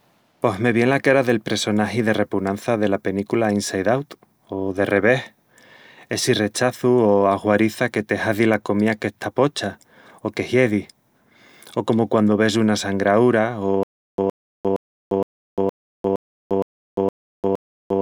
Pos me vien la cara del pressonagi de Repunança dela penícula "Inside Out" (o "De Revés"). Essi rechaçu o asguariça que te hazi la comía qu'está pocha o que hiedi... o comu quandu ves una sangraúra o